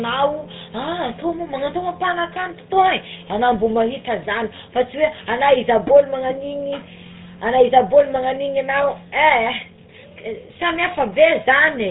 agnao a magna tô magna tô mô mpanakanto toy é agnao mbô mahita zagny tsy hoe hiza bol magnagn'igny anao hiza bol magnagn'igny anao eé samy hafa be zagny é.